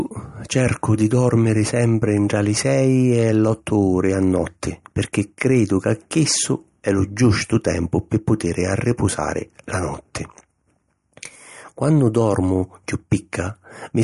cercu di dòrmiri sempri ntra li sei e l'ottu uri a notti pirchì cridu ca chissu è lu giustu tempu pi putiri arripusari la notti. Quannu dormu chiù picca mi